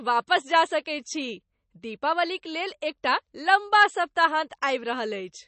वापस जा सकैत छी। दीपावलीक लेल एकटा लम्बा सप्ताहान्त आबि रहल अछि।